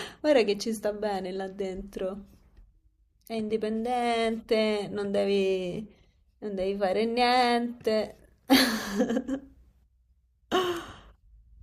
Guarda che ci sta bene là dentro. È indipendente, non devi, non devi fare niente.